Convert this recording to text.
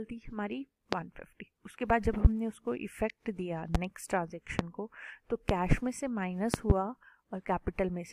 थी हमारी 150 उसके बाद जब हमने उसको इफेक्ट दिया नेक्स्ट ट्रांजेक्शन को तो कैश में से माइनस हुआ और कैपिटल में से